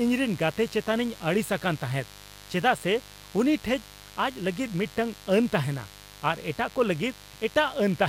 ᱤᱧᱨᱮᱱ ᱜᱟᱛᱮ ᱪᱮᱛᱟᱱᱤᱧ ᱟᱹᱲᱤᱥ ᱟᱠᱟᱱ ᱛᱟᱦᱮᱸᱜ ᱪᱮᱫᱟᱜ ᱥᱮ ᱩᱱᱤ ᱴᱷᱮᱱ ᱟᱡᱽ ᱞᱟᱹᱜᱤᱫ ᱢᱤᱫᱴᱟᱝ ᱟᱹᱱ ᱛᱟᱦᱮᱸᱠᱟᱱᱟ ᱟᱨ ᱮᱴᱟᱜ ᱠᱚ ᱞᱟᱹᱜᱤᱫ ᱮᱴᱟᱜ ᱟᱹᱱ